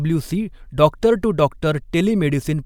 HWC doctor to doctor telemedicine